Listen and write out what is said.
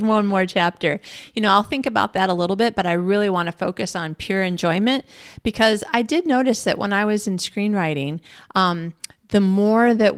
one more chapter you know i'll think about that a little bit but i really want to focus on pure enjoyment because i did notice that when i was in screenwriting um, the more that